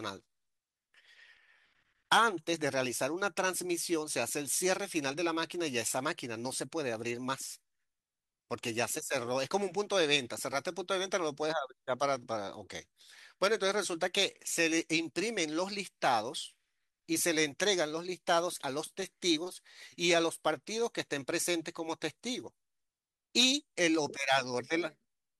Antes de realizar una transmisión, se hace el cierre final de la máquina y ya esa máquina no se puede abrir más. Porque ya se cerró, es como un punto de venta, cerraste el punto de venta, no lo puedes abrir ya para, para, ok. Bueno, entonces resulta que se le imprimen los listados y se le entregan los listados a los testigos y a los partidos que estén presentes como testigos. Y el operador de la...